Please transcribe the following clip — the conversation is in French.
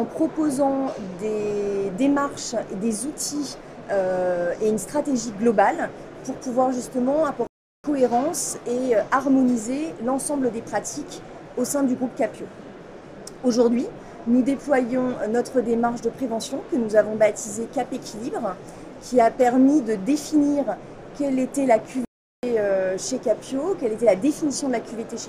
proposant des démarches, des outils euh, et une stratégie globale pour pouvoir justement apporter cohérence et harmoniser l'ensemble des pratiques au sein du groupe Capio. Aujourd'hui, nous déployons notre démarche de prévention que nous avons baptisée CAP Équilibre, qui a permis de définir quelle était la QVT euh, chez Capio, quelle était la définition de la QVT chez